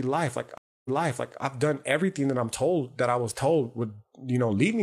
life. Like I've done everything that I'm told that I was told would, you know, lead me